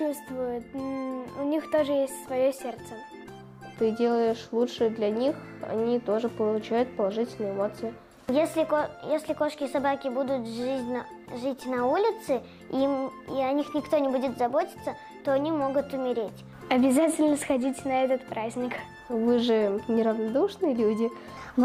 чувствуют, у них тоже есть свое сердце. Ты делаешь лучше для них, они тоже получают положительные эмоции. Если, если кошки и собаки будут жизнь на, жить на улице, им, и о них никто не будет заботиться, то они могут умереть. Обязательно сходите на этот праздник. Вы же неравнодушные люди.